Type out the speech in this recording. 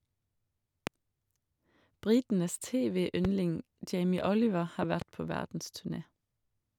Britenes tv-yndling Jamie Oliver har vært på verdensturné.